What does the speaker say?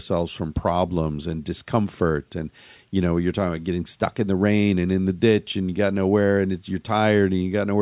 ourselves from problems and discomfort and you know you're talking about getting stuck in the rain and in the ditch and you got nowhere and you're tired and you got nowhere